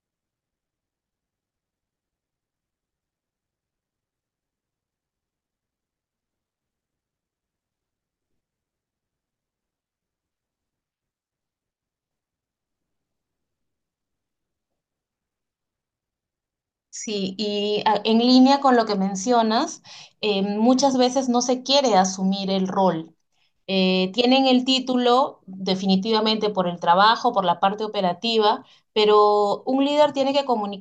Sí, y a- en línea con lo que mencionas, eh, muchas veces no se quiere asumir el rol. Eh, tienen el título definitivamente por el trabajo, por la parte operativa, pero un líder tiene que comunicar